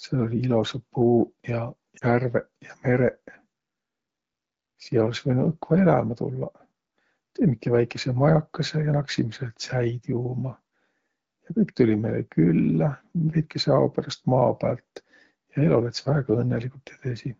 Sääl olliq ilosaq puuq ja järveq ja mereq. Siiäq olõs võinuq õkva elämä tullaq. Teimiki väikese majakõsõ ja naksimiq sääl tsäid juuma. Ja kõik tulliq meile küllä väikese ao peräst Maa päält ja elo läts' väega õnnõligult edesi.